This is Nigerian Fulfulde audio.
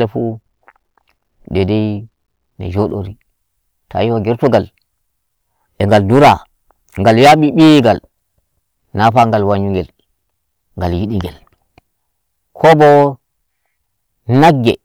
fu dedei nde jodori. ta yi mo gertogal e ngal dura ngal yaɓi ɓiye ngal, na fa ngal nwayu ngel, ngal yidi ngel ko bo nagge